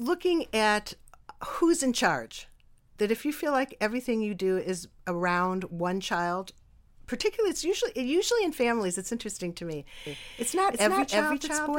looking at who's in charge that if you feel like everything you do is around one child particularly it's usually usually in families it's interesting to me it's not every child that's